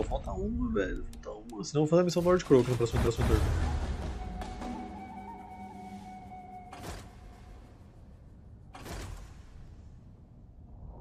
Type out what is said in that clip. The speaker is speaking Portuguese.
Falta uma, velho. Senão vou fazer a missão do Lord Croak no próximo turno.